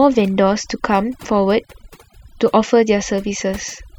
vendors to come forward to offer their services